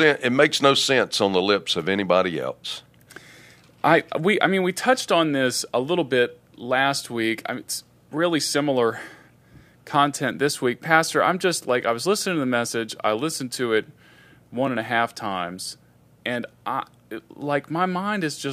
It makes no sense on the lips of anybody else. I we I mean we touched on this a little bit last week. I mean, it's really similar content this week. Pastor, I'm just like, I was listening to the message, I listened to it one and a half times, and I, like, my mind is